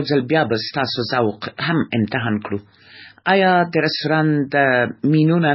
ځل بیا به ستاسو ذوق هم امتحان کړو. ایا د رستوران د مینو نه